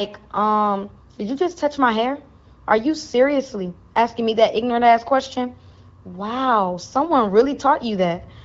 um, did you just touch my hair? Are you seriously asking me that ignorant ass question? Wow, someone really taught you that,